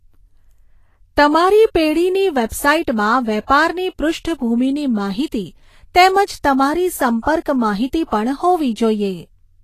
તમારી પેઢીની વેબસાઇટમાં વેપારની પૃષ્ઠભૂમિની માહિતી તેમજ તમારી સંપર્ક માહિતી પણ હોવી જોઈએ.